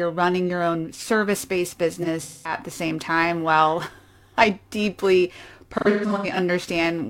you're running your own service based business at the same time, well, I deeply personally understand